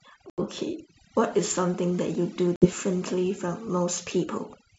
okay what is something that you do differently from most people